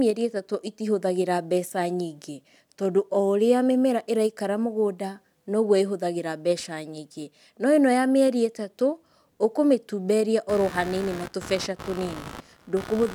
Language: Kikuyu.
mĩeri ĩtatũ itihũthagĩra mbeca nyingĩ, tondũ o ũrĩa mĩmera ĩraikara mũgũnda noguo ĩhũthagĩra mbeca nyingĩ. No ĩno ya mĩeri ĩtatũ, ũkũmĩtumberia oro hanini na tubeca tũnini, ndũkũhũthĩra